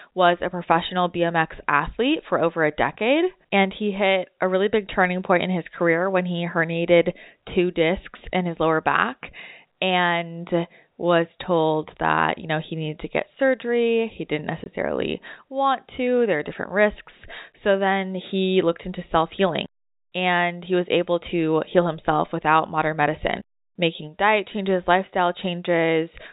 was a professional BMX athlete for over a decade, and he hit a really big turning point in his career when he herniated two discs in his lower back. And was told that, you know, he needed to get surgery. He didn't necessarily want to. There are different risks. So then he looked into self healing and he was able to heal himself without modern medicine making diet changes, lifestyle changes,